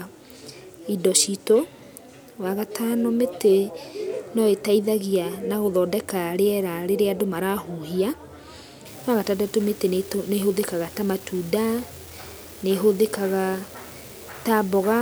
indo citũ. Wa gatano mĩtĩ no ĩteithagia na gũthondeka rĩera rĩrĩa andũ marahuhia. Wa gatandatu mĩtĩ nĩ ĩhũthĩkaga ta matunda, nĩ ĩhuthĩkaga ta mboga,